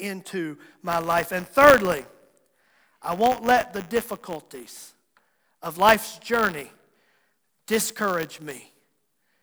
into my life. And thirdly, I won't let the difficulties of life's journey discourage me.